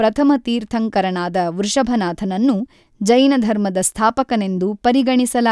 ಪ್ರಥಮ ತೀರ್ಥಂಕರನಾದ ವೃಷಭನಾಥನನ್ನು ಜೈನಧರ್ಮದ ಸ್ಥಾಪಕನೆಂದು ಪರಿಗಣಿಸಲಾಗಿದೆ.